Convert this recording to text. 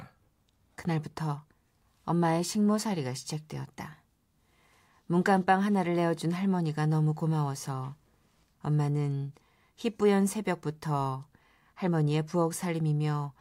그날부터 엄마의 식모살이가 시작되었다. 문간빵 하나를 내어준 할머니가 너무 고마워서 엄마는 희뿌연 새벽부터 할머니의 부엌 살림이며